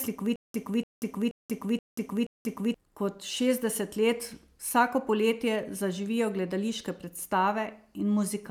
slikovitem kot šestdeset let vsako poletje zaživijo gledališke predstave in